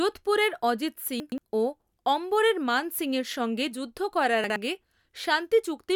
যোধপুরের অজিত সিং ও অম্বরের মান সিংয়ের সঙ্গে যুদ্ধ করার আগে শান্তি চুক্তি